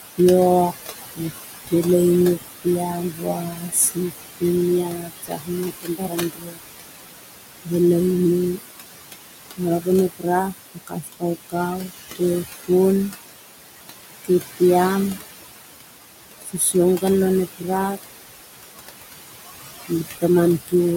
tapiok del aim ep was mah ep mimia ep sah maloh, toh baran rop. del aimi, arop on ep rah akas kaukau toi ep fun kep yam sosong kan lon ep rat. matoh taman ki